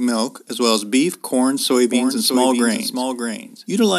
milk, as well as beef, corn, soybeans, and small grains. Utilizing